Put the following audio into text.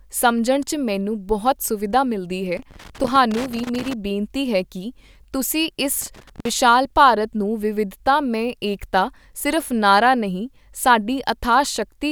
ਸਮਝਣ ਚ ਮੈਨੂੰ ਬਹੁਤ ਸੁਵਿਧਾ ਮਿਲਦੀ ਹੈ, ਤੁਹਾਨੂੰ ਵੀ ਮੇਰੀ ਬੇਨਤੀ ਹੈ ਕਿ ਤੁਸੀਂ ਇਸ ਵਿਸ਼ਾਲ ਭਾਰਤ ਨੂੰ ਵਿਵਿਧਤਾ ਮੇਂ ਏਕਤਾ ਸਿਰਫ ਨਾਅਰਾ ਨਹੀਂ, ਸਾਡੀ ਅਥਾਹ ਸ਼ਕਤੀ